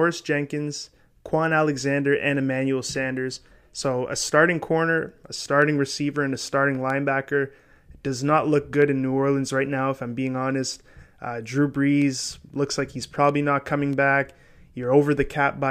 Jenkins, Kwon Alexander, and Emmanuel Sanders. So a starting corner, a starting receiver, and a starting linebacker does not look good in New Orleans right now, if I'm being honest. Uh, Drew Brees looks like he's probably not coming back. You're over the cap by